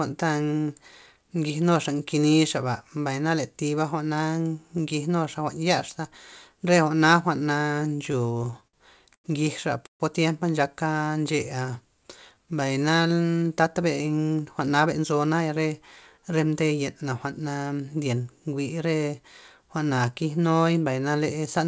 jwa'n ta ngij nuxa nkenixaba mbay na len thiba jwa'na ngij nuxa jwa'n yaxa re jwa'na ncho ngijxa pota tiempa nchaka nche'a mbay na tata ben jwa'na nzo naya re re mde yen jwa'na ndyen jwi'n re jwa'na kignuy mbay nale za